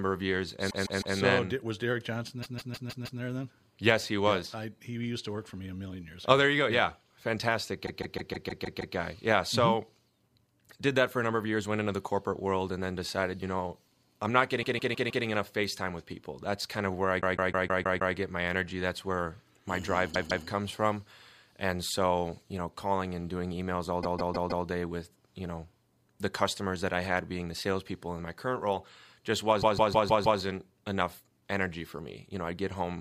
of years, and so then d- was Derek Johnson there then? Yes, he was. Yeah, I, he used to work for me a million years oh, ago. Oh, there you go. Yeah. Fantastic guy. Yeah. So mm-hmm did that for a number of years, went into the corporate world, and then decided, you know, I'm not getting enough face time with people. That's kind of where I get my energy. That's where my mm-hmm. drive comes from. And so, you know, calling and doing emails all day with, you know, the customers that I had being the salespeople in my current role just wasn't enough energy for me. You know, I'd get home,